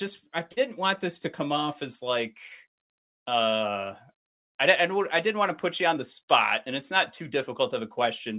just I didn't want this to come off as like uh I didn't I didn't want to put you on the spot, and it's not too difficult of a question,